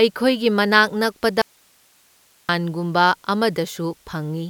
ꯑꯩꯈꯣꯏꯒꯤ ꯃꯅꯥꯛ ꯅꯛꯄꯗ ꯗꯨꯀꯥꯟꯒꯨꯝꯕ ꯑꯃꯗꯁꯨ ꯐꯪꯢ꯫